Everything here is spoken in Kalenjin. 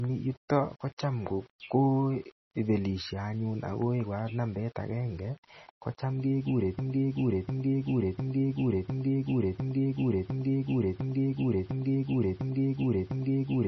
yuto ko cham ko ibelishe ak nambet akenge kocham kekure